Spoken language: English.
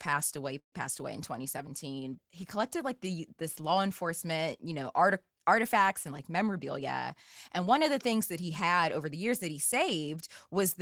passed away passed away in 2017 he collected like the this law enforcement you know art, artifacts and like memorabilia and one of the things that he had over the years that he saved was